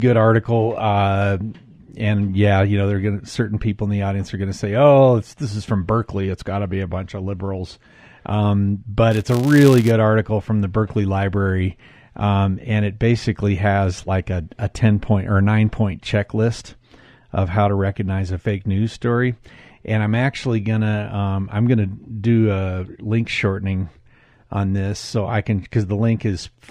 good article. Uh, and yeah, you know, they're going certain people in the audience are gonna say, "Oh, this is from Berkeley. It's got to be a bunch of liberals." Um, but it's a really good article from the Berkeley Library, um, and it basically has like a, a ten point or a nine point checklist of how to recognize a fake news story. And I'm actually gonna um, I'm gonna do a link shortening on this so I can because the link is